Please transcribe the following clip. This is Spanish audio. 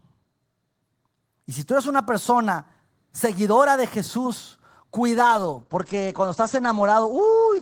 Y si tú eres una persona seguidora de Jesús, cuidado, porque cuando estás enamorado, uy,